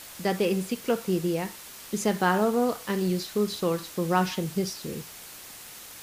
that the Encyclopedia is a valuable and useful source for Russian history.